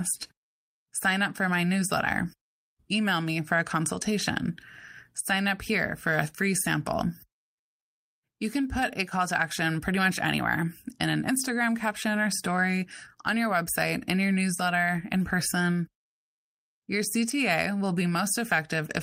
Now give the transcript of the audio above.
Sign up for my newsletter. Email me for a consultation. Sign up here for a free sample. You can put a call to action pretty much anywhere in an Instagram caption or story, on your website, in your newsletter, in person. Your CTA will be most effective if